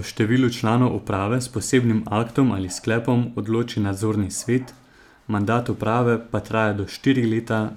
O številu članov uprave s posebnim aktom ali sklepom odloči nadzorni svet, mandat uprave pa traja do štiri leta